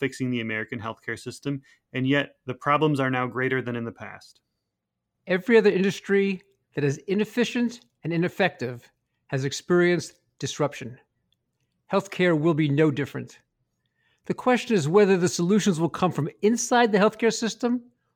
fixing the American healthcare system, and yet the problems are now greater than in the past. Every other industry that is inefficient and ineffective has experienced disruption. Healthcare will be no different. The question is whether the solutions will come from inside the healthcare system